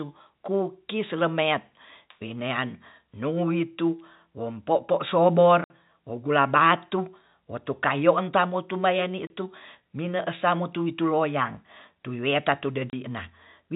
tu kukis lemet winean nuwitu wompopo sobot wo gula batu wotu kayo nta motu mayeni tu mine samu tuwi tuwitu loyang tu weta tu dedi na,